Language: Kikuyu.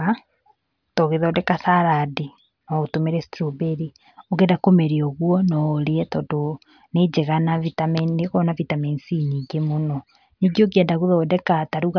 tũgĩthondeka salad, no ũtũmĩre strawberry, ũngĩenda kũmĩrĩa ũguo, no ũrie tondũ nĩ njega na vitamin nĩ ĩkoragwo na vitamin C nyingĩ mũno, nĩkĩo ungĩenda gũthondeka ta rĩu